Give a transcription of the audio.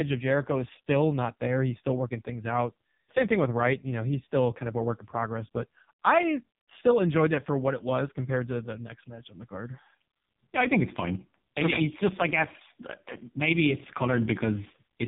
of Jericho is still not there. He's still working things out. Same thing with Wright. You know, he's still kind of a work in progress. But I still enjoyed it for what it was compared to the next match on the card. Yeah, I think it's fine. Okay. It's just, I guess, uh, maybe it's colored because it's